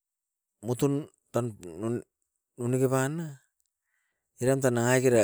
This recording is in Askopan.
moton tan nuneke pan na eran tan nangakera